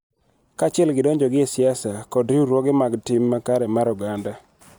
Kaachiel gi donjogi e siasa kod riwruoge mag tim makare mar oganda.